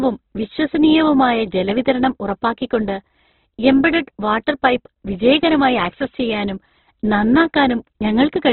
വിശ്വസനീയവുമായ ജലവിതരണം ഉറപ്പാക്കിക്കൊണ്ട്, embedded water pipe വിജയകരമായി ആക്സസ് ചെയ്യാനും, നന്നാക്കാനും ഞങ്ങൾക്ക്